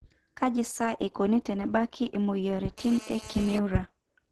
kaji sa eikoni tenebaki imuoyiaritin e Kimura?